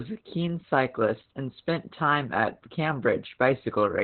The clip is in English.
was a keen cyclist and spent time at Cambridge bicycle